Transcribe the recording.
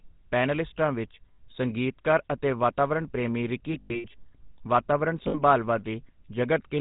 ਪੈਨਲਲਿਸਟਾਂ ਵਿੱਚ ਸੰਗੀਤਕਾਰ ਅਤੇ ਵਾਤਾਵਰਣ ਪ੍ਰੇਮੀ ਰਿੱਕੀ ਕੇਜ, ਵਾਤਾਵਰਣ ਸੰਭਾਲਵਾਦੀ ਜਗਤ